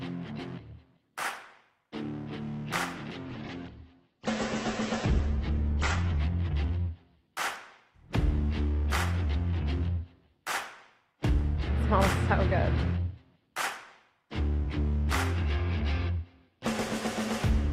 smells so good.